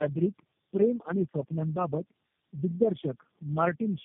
प्रेम आणि स्वप्नांबाबत दिग्दर्शक मार्टिन